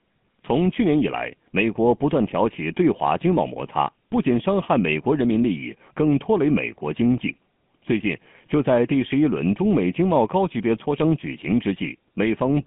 从去年以来，美国不断挑起对华经贸摩擦，不仅伤害美国人民利益，更拖累美国经济。最近，就在第十一轮中美经贸高级别磋商举行之际，美方